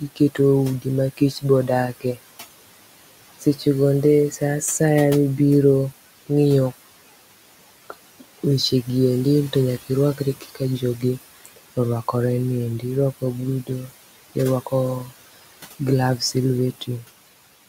iketo udi ma kich bodake, sechegonde sa asaya mibiro ng'iyo wechegi endi to nyaka irwakri kaka jogi orwakreni endi, irwako ogudu, irwako gloves e lweti